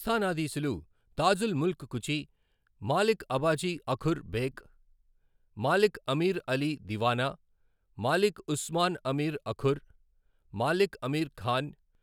సంస్థానాధీశులు Tajul Mulk Kuchi, Malik Abaji Akhur Bek, Malik Amir Ali Diwana, Malik Usman Amir Akhur, Malik Amir Khan,